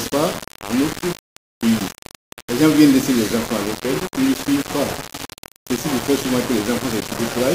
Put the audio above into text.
pas, à notre les gens viennent laisser les enfants à l'école, ils ne suivent pas. C'est ce faut souvent que les enfants s'étudient pour courage